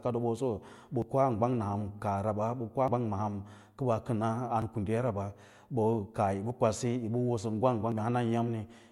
kadooboseo ɓə koa gwang ma ham kaah buba, ɓə koa gwang ma hannu kə ɓaa kən a an ku diya mɓa ɓəwo kaah yi ɓə kwasi yi ɓən wosə gwang-gwang hana yammi